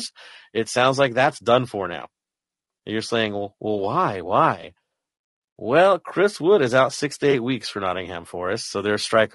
It sounds like that's done for now. You're saying, well, well, why, why? Well, Chris Wood is out six to eight weeks for Nottingham Forest, so their striker